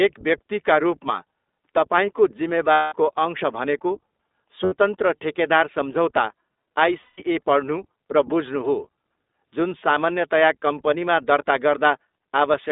एक व्यक्तिका रूपमा तपाईँको जिम्मेवारीको अंश भनेको स्वतन्त्र ठेकेदार सम्झौता, आइसिए पढ्नु र बुझ्नु हो जुन सामान्यतया कम्पनीमा दर्ता गर्दा आवश्यक